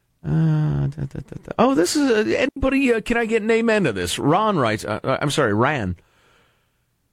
Ah, da, da, da, oh, this is uh, anybody. Uh, can I get name end of this? Ron writes. Uh, uh, I'm sorry, Ran.